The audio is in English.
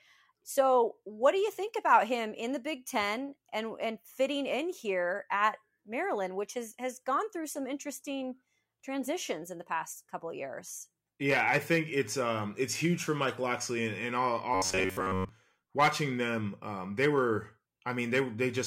so what do you think about him in the big ten and and fitting in here at maryland which has has gone through some interesting transitions in the past couple of years yeah i think it's um it's huge for mike locksley and, and i'll i'll say from watching them um they were I mean, they they just